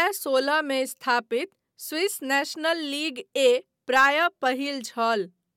सोलहमे स्थापित Swiss national league A प्राय पहिल छल।